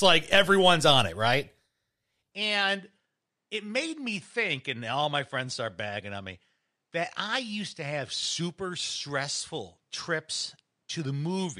like everyone's on it, right? And it made me think, and all my friends start bagging on me, that I used to have super stressful trips to the movies